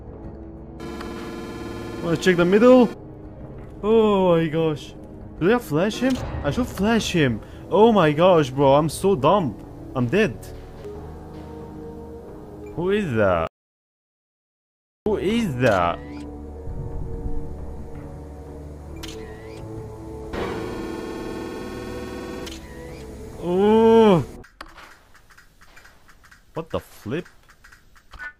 Wanna check the middle? Oh my gosh. Do I flash him? I should flash him. Oh my gosh, bro. I'm so dumb. I'm dead. Who is that? Who is that? Ooh. What the flip?